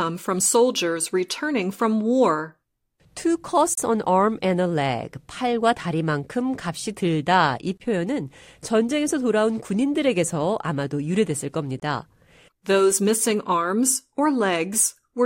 from soldiers returning from war. Two costs on arm and a leg. 팔과 다리만큼 값이 들다. 이 표현은 전쟁에서 돌아온 군인들에게서 아마도 유래됐을 겁니다. Those missing arms or legs were